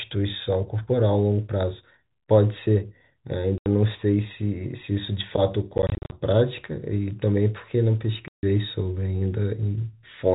constituição corporal a longo prazo. Pode ser. Eh, Ainda não sei se, se isso de fato ocorre na prática e também porque não pesquisei sobre ainda em fontes